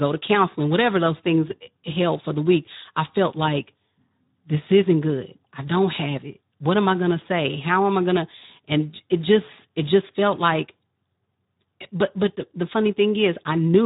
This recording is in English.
go to counseling, whatever those things held for the week, I felt like this isn't good. I don't have it. What am I going to say? How am I going to and it just it just felt like but but the, the funny thing is I knew